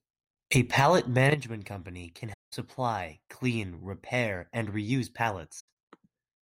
A pallet management company can supply, clean, repair, and reuse pallets.